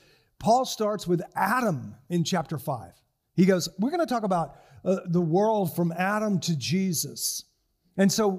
Paul starts with Adam in chapter 5. He goes, We're going to talk about uh, the world from Adam to Jesus. And so,